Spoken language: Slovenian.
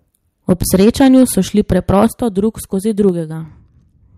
Ob srečanju so šli preprosto drug skozi drugega.